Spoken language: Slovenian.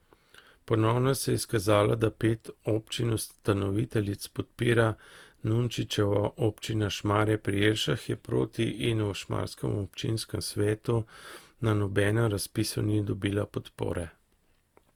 Ponovno se je izkazalo, da pet občin ustanoviteljic podpira Nunčičevo, občina Šmarje pri Jelšah je proti in v šmarskem občinskem svetu na nobenem razpisu ni dobila podpore.